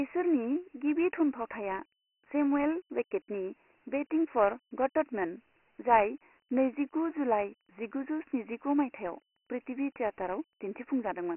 बिसोरनि गिबि थुनफावथाया सेमुएल बेकेटनि वेटिं फ'र गडटमोन, जाय नैजिगु जुलाइ जिगुजौ स्निजिगु मायथाइयाव पृथ्वी थिएटराव दिन्थिफुंजादोंमोन।